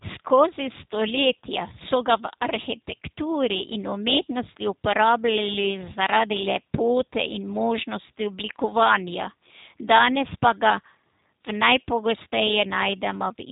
Skozi stoletja so ga v arhitekturi in umetnosti uporabljali zaradi lepote in možnosti oblikovanja, danes pa ga v najpogosteje najdemo v